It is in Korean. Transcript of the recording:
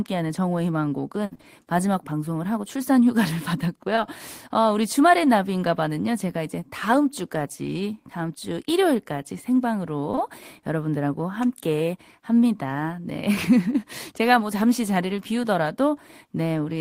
함께하는 정오의 희망곡은 마지막 방송을 하고 출산 휴가를 받았고요. 어, 우리 주말엔 나비인가 봐는요, 제가 이제 다음 주까지, 다음 주 일요일까지 생방으로 여러분들하고 함께 합니다. 네. 제가 뭐 잠시 자리를 비우더라도 네, 우리